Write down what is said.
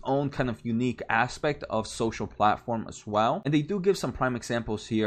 own kind of unique aspect of social platform as well. And they do give some prime examples here